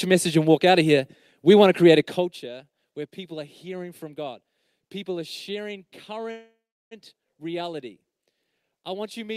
a message and walk out of here. We want to create a culture where people are hearing from God, people are sharing current reality. I want you